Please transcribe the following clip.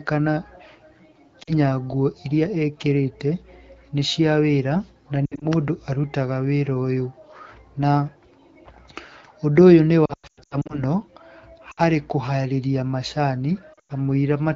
nginya nguo irĩa ekĩrĩte, nĩ cia wĩra na nĩ mũndũ arutaga wĩra ũyũ. Na ũndũ ũyũ nĩ wa bata mũno, harĩ kũharĩria macani, kamũira